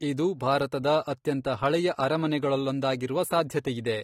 ಇದು ಭಾರತದ ಅತ್ಯಂತ ಹಳೆಯ ಅರಮನೆಗಳಲ್ಲೊಂದಾಗಿರುವ ಸಾಧ್ಯತೆಯಿದೆ.